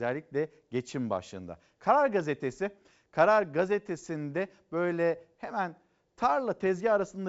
özellikle geçim başlığında. Karar Gazetesi, Karar Gazetesi'nde böyle hemen tarla tezgah arasındaki